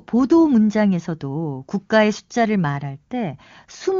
보도 문장에서도 국가의 숫자를 말할 때